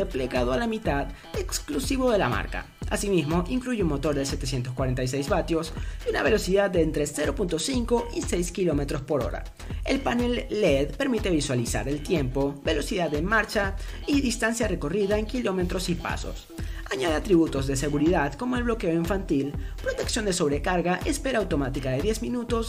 de plegado a la mitad exclusivo de la marca. Asimismo, incluye un motor de 746 vatios y una velocidad de entre 0.5 y 6 km por hora. El panel LED permite visualizar el tiempo, velocidad de marcha y distancia recorrida en kilómetros y pasos añade atributos de seguridad como el bloqueo infantil, protección de sobrecarga, espera automática de 10 minutos